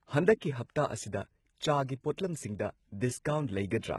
ꯍꯟꯗꯛꯀꯤ ꯍꯞꯇꯥ ꯑꯁꯤꯗ ꯆꯥꯒꯤ ꯄꯣꯠꯂꯝꯁꯤꯡꯗ ꯗꯤꯁꯀꯥꯎꯟꯠ ꯂꯩꯒꯗ꯭ꯔ?